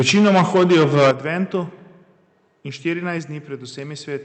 Večinoma hodijo v adventu in štirinajst dni pred vsemi svetimi.